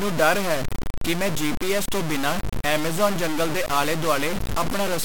ਡਰ ਹੈ ਕੀ ਮੈਂ ਜੀ.ਪੀ.ਐੱਸ. ਤੋਂ ਬਿਨਾਂ ਐੱਮਾਜ਼ਾਨ ਜੰਗਲ ਦੇ ਆਲੇ ਦੁਆਲੇ ਆਪਣਾ ਰਸਤਾ